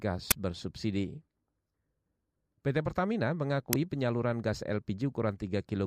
gas bersubsidi. PT Pertamina mengakui penyaluran gas LPG ukuran 3